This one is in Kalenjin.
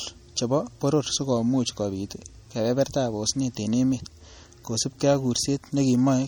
chebo boror sikomuch kobit kebebertab osnet en emet ,kosiibge ak kuurset nekimoe